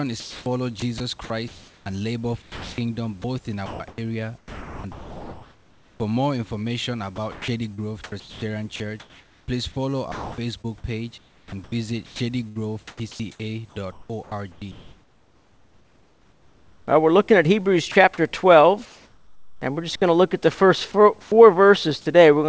is to follow Jesus Christ and labor for his kingdom both in our area and around the world. For more information about Shady Grove Presbyterian Church, please follow our Facebook page and visit shadygrovepca.org. Well, we're looking at Hebrews chapter 12, and we're just going to look at the first four, four verses today. We're going